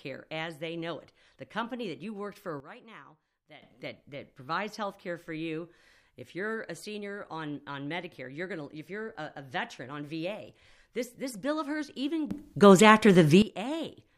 care as they know it. The company that you worked for right now that that that provides health care for you, if you're a senior on on Medicare, you're gonna if you're a, a veteran on VA, this this bill of hers even goes after the VA.